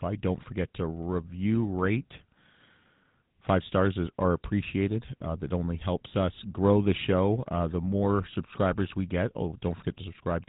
Don't forget to review, rate, Five stars is, are appreciated. Uh, that only helps us grow the show. Uh, the more subscribers we get, oh, don't forget to subscribe